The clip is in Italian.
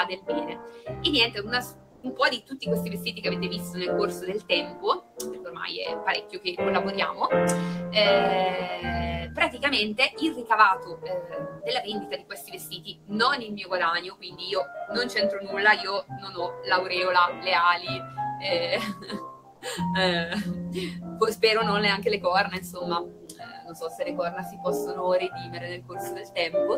del bene. E niente, una, un po' di tutti questi vestiti che avete visto nel corso del tempo, perché ormai è parecchio che collaboriamo, eh, praticamente il ricavato eh, della vendita di questi vestiti, non il mio guadagno, quindi io non c'entro nulla, io non ho l'aureola, le ali, eh, eh, spero non neanche le corna, insomma non so se le corna si possono redimere nel corso del tempo,